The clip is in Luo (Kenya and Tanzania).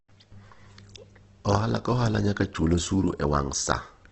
Ohala ka ohala nyaka chul osuru e wang' sa.